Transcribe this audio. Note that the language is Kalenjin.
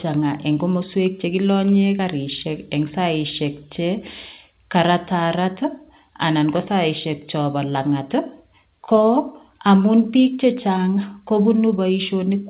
kochang'a eng komoswek chekilonyen karisiek eng saisiek che karatarat anan ko saisiek chobo lang'at ii, ko amun biik che chang kobunu boisionikwach